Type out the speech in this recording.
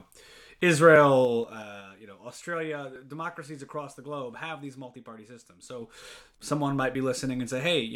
Israel, uh, you know, Australia, democracies across the globe have these multi-party systems. So someone might be listening and say, "Hey, you